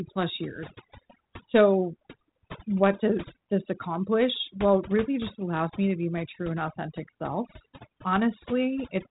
plus years so, what does this accomplish? Well, it really just allows me to be my true and authentic self. Honestly, it